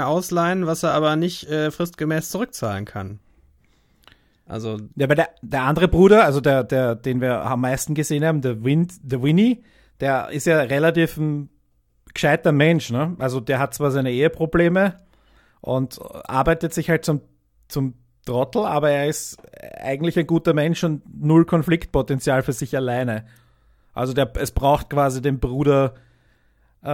ausleihen, was er aber nicht äh, fristgemäß zurückzahlen kann. Also. Ja, aber der, der andere Bruder, also der, der, den wir am meisten gesehen haben, der, Win, der Winnie, der ist ja relativ ein gescheiter Mensch, ne? Also der hat zwar seine Eheprobleme und arbeitet sich halt zum, zum Trottel, aber er ist eigentlich ein guter Mensch und null Konfliktpotenzial für sich alleine. Also der, es braucht quasi den Bruder,